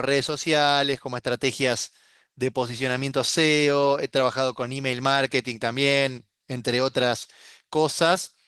redes sociales, como estrategias de posicionamiento SEO. He trabajado con email marketing también, entre otras cosas.